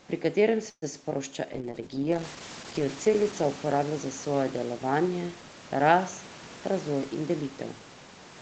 pri katerem se sprošča energija, ki jo celica uporablja za svoje delovanje, rast, razvoj in delitev.